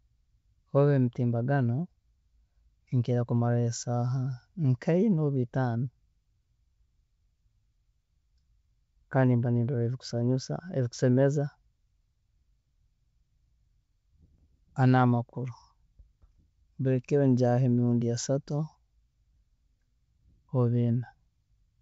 oba emitiimbagano, nkira kumaraho esaaha nkaina oba itaano kandi nimba nidora ebikusanyusa, ebikusemeza hamu namakuru, buri kiro njyaaho emirundi esatu oba ena.